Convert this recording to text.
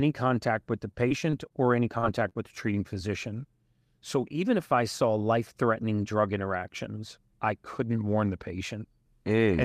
any contact with the patient or any contact with the treating physician. So even if I saw life threatening drug interactions, I couldn't warn the patient Mm.